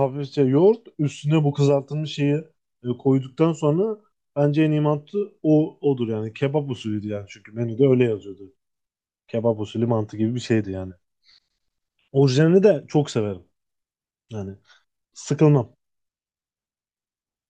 hafifçe yoğurt, üstüne bu kızartılmış şeyi e, koyduktan sonra bence en iyi mantı o odur yani. Kebap usulüydü yani çünkü menüde öyle yazıyordu. Kebap usulü mantı gibi bir şeydi yani. Orijinalini de çok severim. Yani Sıkılmam.